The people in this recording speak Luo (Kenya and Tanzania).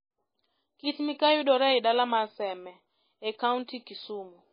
Kit-Mikayi yudore e dala mar Seme e kaunti Kisumu.